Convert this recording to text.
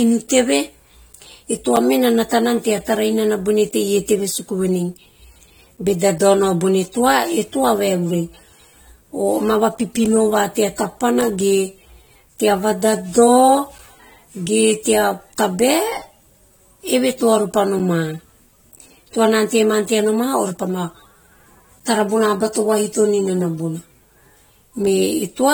inu teve. E toa me na nata nana tea tarainana bene teie teve suku venei de dadao nao bene toa e toa vaevuru ei. Ama vapipino va tea tapana ge tea vadadao ge tea tabae eve ore pa noma. E toa na ante nana tea noma ore pa ma tara bona aba to vahito ninana bona. Me e toa